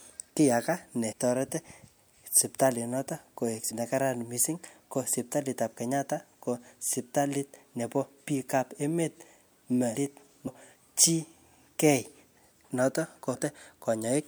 Kiy age ne toreti siptalit notok koek ne kararan missing ko sipitalit ap Kenyatta, ko sipitalit nebo biik ap emet, ma chii key. Notok kotoreti kanyaik